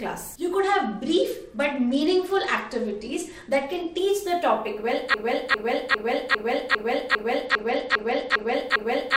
class you could have brief but meaningful activities that can teach the topic well